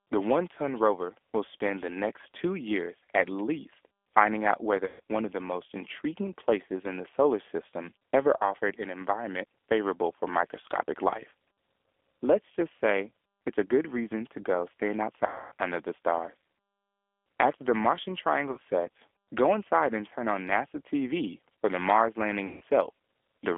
the one ton rover will spend the next two years at least finding out whether one of the most intriguing places in the solar system ever offered an environment favorable for microscopic life. Let's just say it's a good reason to go stand outside under the stars. After the Martian Triangle sets, go inside and turn on NASA TV for the Mars landing itself. The